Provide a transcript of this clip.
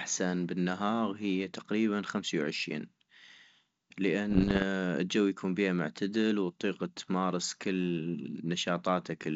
والاحسن بالنهاغ هي تقريبا خمسي وعشين - لان الجو يكون بيها معتدل واطيق تمارس كل نشاطاتك